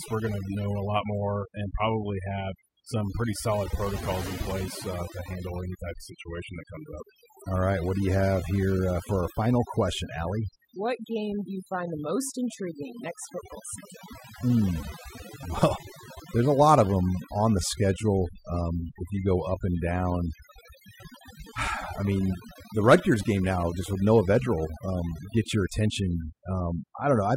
we're going to know a lot more and probably have some pretty solid protocols in place uh, to handle any type of situation that comes up. All right. What do you have here uh, for our final question, Allie? What game do you find the most intriguing next football season? Mm, well, there's a lot of them on the schedule. Um, if you go up and down, I mean, the Rutgers game now, just with Noah Vedral, um, gets your attention. Um, I don't know. I